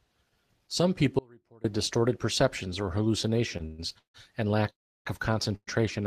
Some people distorted perceptions or hallucinations and lack of concentration